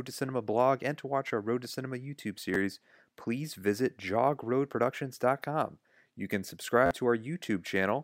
to Cinema blog, and to watch our Road to Cinema YouTube series, please visit jogroadproductions.com. You can subscribe to our YouTube channel,